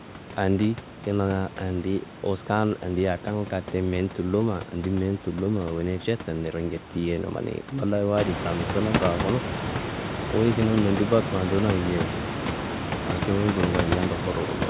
andi kina andi wuska n andi yaka n kate mewu n tulloma andi mewu n tulloma awone jest niro njirdiyeina manei. Wolla wu adi samisono rakunu, wuyi kina nondi bak gadona yeyi halke wuyi gulkuwando yando fuwuro gullo